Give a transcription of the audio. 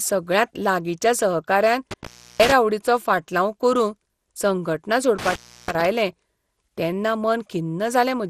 सगळ्यांत लागींच्या सहकाऱ्यान आवडीचो ऴाटलाव करूंक संघटना सोडपाचें थारायलें तेन्ना मन खिन्न जालें म्हजें.